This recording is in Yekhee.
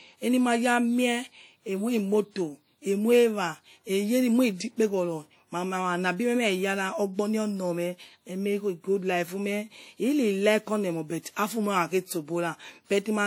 aimie nayamie aimili motor aimoi ewa aimoi idi ldi ekpeghoro mama labi ebi makho yara ogbo ho'lo me. Good life lai like olemon but afu ma' ghe itso bora but mai